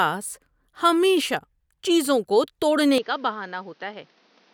پاس ہمیشہ چیزوں کو توڑنے کا بہانہ ہوتا ہے۔